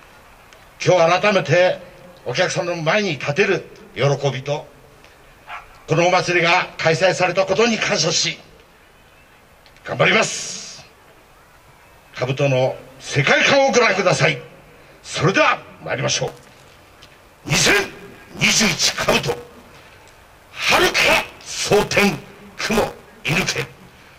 今日改めてお客様の前に立てる喜びとこのお祭りが開催されたことに感謝し頑張ります兜の世界観をご覧くださいそれでは参りましょう2021兜はるか蒼天雲射抜け